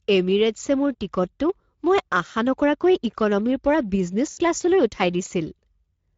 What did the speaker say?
এমিৰেটছে মোৰ টিকটটো মই আশা নকৰাকৈয়ে ইক'নমীৰ পৰা বিজনেছ ক্লাছলৈ উঠাই দিছিল।